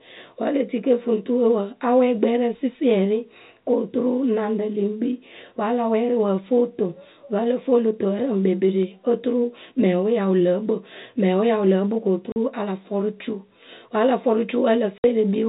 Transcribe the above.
Wǝ́ e le tike fuŋtuwe wǝǝ, a wɛ gbɛɛrǝ sɩsiɛrɩ ko turu naŋrǝ lǝŋ kpii. Wǝ́ a la wɛ rǝ wǝǝ, ǝ fɨ o toŋ vwǝ́ ǝ lǝ fɨ o lo toŋ ǝ rǝŋ kpekpere oturu mɛŋwe wǝ ya lǝ́ǝ kpɨ. Mɛŋwe wǝ ya lǝ́ǝ kpɨ ko oturu a fɔrʊ cu wǝ́ a la fɔrʊ cuwe ǝ lǝ e le kpii